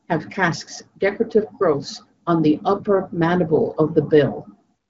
have "casques", decorative growths on the upper mandible of the bill.